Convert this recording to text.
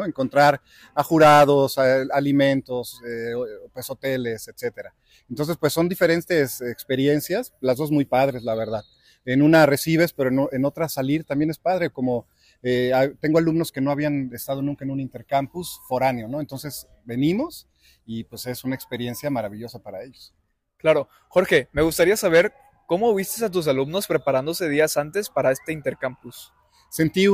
Encontrar a jurados, alimentos, eh, pues hoteles, etcétera. Entonces, pues son diferentes experiencias, las dos muy padres, la verdad. En una recibes, pero en, otra salir también es padre, como eh, tengo alumnos que no habían estado nunca en un intercampus foráneo, ¿no? Entonces venimos y pues es una experiencia maravillosa para ellos. Claro, Jorge, me gustaría saber ¿Cómo viste a tus alumnos preparándose días antes para este intercampus? Sentí